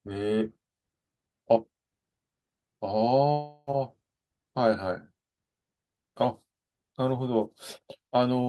えー、あ、ああ、はいはい。あ、なるほど。あ